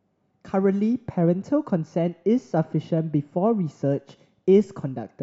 currently parental consent is sufficient before research is conducted